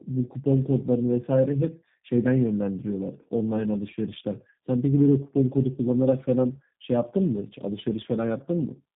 bu kupon kodlarını vesaire hep şeyden yönlendiriyorlar online alışverişten. Sen peki böyle kupon kodu kullanarak falan şey yaptın mı hiç? Alışveriş falan yaptın mı?